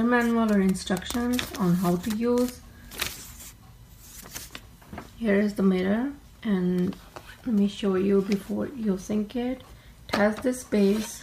manual or instructions on how to use here is the mirror and let me show you before you it it has this base